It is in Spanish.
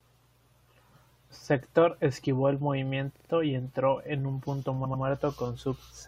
Sektor esquivó el movimiento y entró en un punto muerto con Sub-Zero.